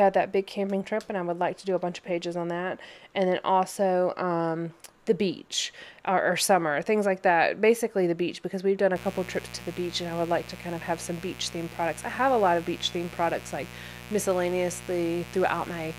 had that big camping trip and I would like to do a bunch of pages on that. And then also um, the beach or, or, summer, things like that. Basically, the beach because we've done a couple trips to the beach, and I would like to kind of have some beach themed products. I have a lot of beach themed products like miscellaneously throughout my